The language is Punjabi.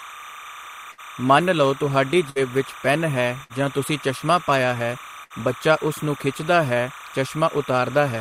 ਮੰਨ ਲਓ ਤੁਹਾਡੀ ਜੇਬ ਵਿੱਚ ਪੈਨ ਹੈ ਜਾਂ ਤੁਸੀਂ ਚਸ਼ਮਾ ਪਾਇਆ ਹੈ, ਬੱਚਾ ਉਸ ਨੂੰ ਖਿੱਚਦਾ ਹੈ, ਚਸ਼ਮਾ ਉਤਾਰਦਾ ਹੈ।